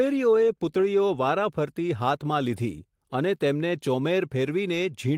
ઝવેરીઓએ પૂતળીઓ વારાફરતી હાથમાં લીધી, અને તેમને ચોમેર ફેરવીને